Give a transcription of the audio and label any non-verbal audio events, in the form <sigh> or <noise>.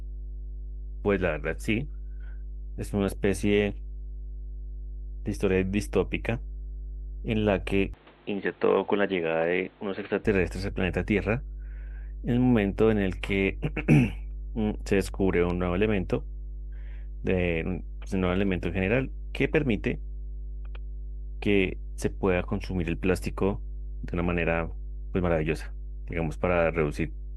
pues la verdad sí, es una especie de historia distópica en la que inicia todo con la llegada de unos extraterrestres al planeta Tierra el momento en el que <clears throat> mm, se descubre un nuevo elemento, de, un pues, un nuevo elemento en general, que permite que se pueda consumir el plástico de una manera pues, maravillosa, digamos, para reducir